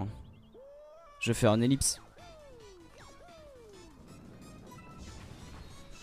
Je vais faire un ellipse.